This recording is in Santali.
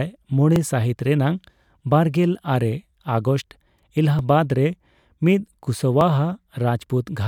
ᱢᱚᱲᱮ ᱥᱟᱹᱦᱤᱛ ᱨᱮᱱᱟᱜ ᱵᱟᱨᱜᱮᱞ ᱟᱨᱮ ᱟᱜᱚᱥᱴ ᱮᱞᱟᱦᱟᱵᱟᱫᱨᱮ ᱢᱤᱫ ᱠᱩᱥᱳᱣᱟᱦᱟ ᱨᱟᱡᱯᱩᱛ